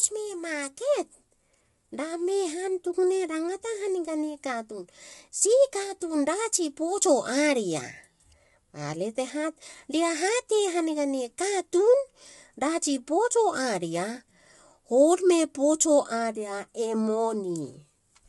me market, dame han. tukune. dangata hanigane katun. Si katun datsi potso ara?A hate. dia hate haniga me katun. datsi potso adia. horme potso adia e moni